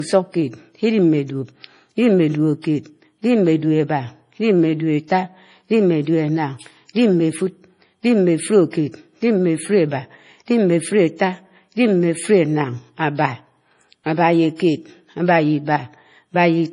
Úsu̱kkéd, eliṕ yè duóena̱n, ábá yé efúdébá. D́uo̱p, eliṕ yé efúd, ábá ye éfúdéttá. D́uo̱kéd, eliṕ yé etudéked, ábá ye éfudénan. D́uoebá, eliṕ yé efúdebá, áttá.